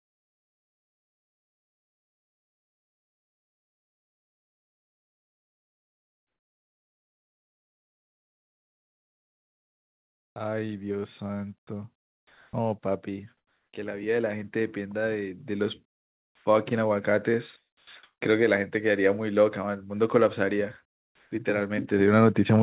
Ay, Dios santo. Oh, papi, que la vida de la gente dependa de, de los fucking aguacates. Creo que la gente quedaría muy loca, man. El mundo colapsaría. Literalmente, sería una noticia muy